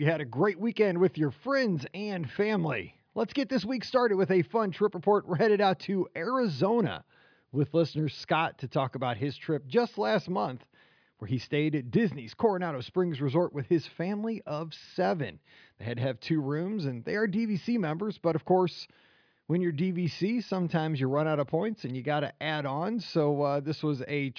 you had a great weekend with your friends and family. Let's get this week started with a fun trip report. We're headed out to Arizona with listener Scott to talk about his trip just last month, where he stayed at Disney's Coronado Springs Resort with his family of seven. They had to have two rooms, and they are DVC members, but of course, when you're DVC, sometimes you run out of points and you got to add on. So, uh, this was a